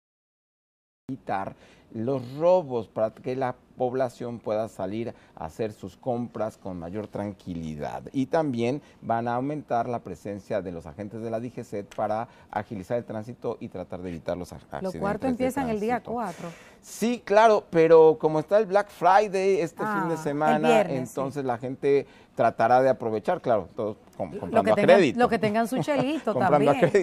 evitar los robos, para que la población pueda salir a hacer sus compras con mayor tranquilidad. Y también van a aumentar la presencia de los agentes de la DGC para agilizar el tránsito y tratar de evitar los accidentes. Lo cuarto en el día 4. Sí, claro, pero como está el Black Friday este fin de ah, semana, entonces la gente tratará de aprovechar, claro, todos comprando a crédito. Lo que tengan su chelito también. Comprando a